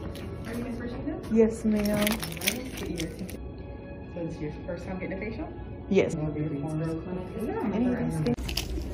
Yes, ma'am. Since is your first time getting a facial? Yes. anything